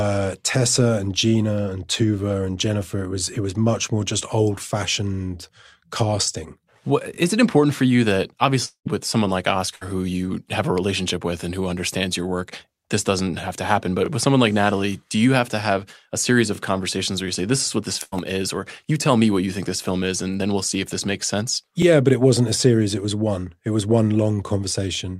uh, Tessa and Gina and Tuva and Jennifer, it was it was much more just old fashioned casting. Is it important for you that obviously with someone like Oscar, who you have a relationship with and who understands your work, this doesn't have to happen. But with someone like Natalie, do you have to have a series of conversations where you say, this is what this film is, or you tell me what you think this film is, and then we'll see if this makes sense? Yeah, but it wasn't a series. It was one. It was one long conversation.